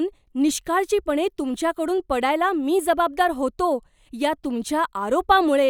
निष्काळजीपणे तुमच्याकडून पडायला मी जबाबदार होतो या तुमच्या आरोपामुळे